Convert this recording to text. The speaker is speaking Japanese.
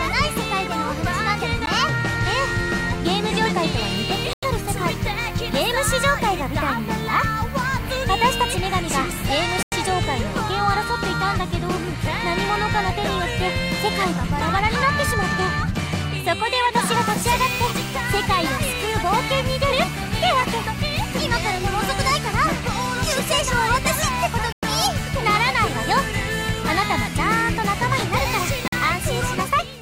界が舞台になった私たち女神がゲーム市場界の保権を争っていたんだけど何者かの手によって世界がバラバラになってしまってそこで私が立ち上がって世界を救う冒険に出るってわけ今からも遅くないから救世主は私ってことにならないわよあなたもちゃんと仲間になるから安心しなさい